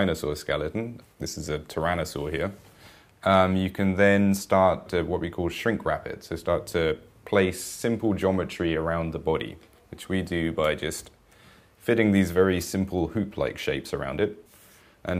dinosaur skeleton, this is a tyrannosaur here, um, you can then start uh, what we call shrink wrap it. So start to place simple geometry around the body, which we do by just fitting these very simple hoop-like shapes around it. And